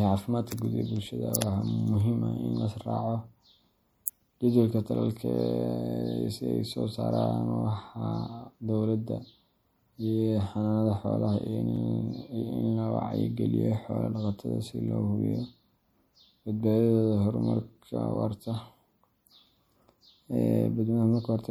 cafimadka guud ee bulshada waxaa muhiim ah in lisraaco. Jadwalka talaalka e sey usosaraan waxa dowlada xanaanada xoolaha iyo in loo wacyi galiyo xoola daqatada sida loo hubiyo dabdadadooda hormarka awaarta e dadwenaha kahortaga